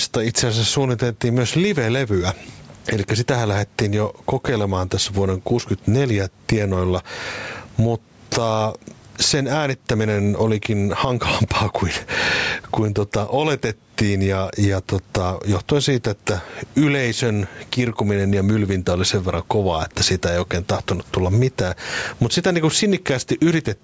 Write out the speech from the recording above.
itse asiassa suunniteltiin myös live-levyä. Eli sitähän lähdettiin jo kokeilemaan tässä vuoden 64 tienoilla, mutta sen äänittäminen olikin hankalampaa kuin, kuin tota oletettiin kiellettiin ja, ja tota, johtuen siitä, että yleisön kirkuminen ja mylvintä oli sen verran kovaa, että sitä ei oikein tahtonut tulla mitään. Mutta sitä niin kuin sinnikkäästi yritettiin